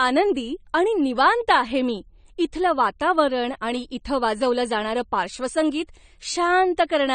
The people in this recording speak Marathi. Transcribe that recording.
आनंदी आणि निवांत आहे मी, इथलं वातावरण आणि इथं वाजवलं जाणारं पार्श्वसंगीत शांत करणारं